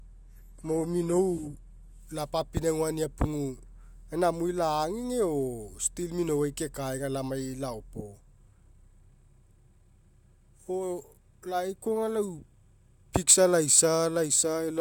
mo minou lapapinauga fugu gainai agamo lamue lamai laisai mo minou lapapinauga fugu gaina amui laagege still minouai kekaega lamai laope o lai kaoga lau piksa laisa laisa